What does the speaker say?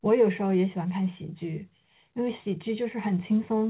我有时候也喜欢看喜剧，因为喜剧就是很轻松，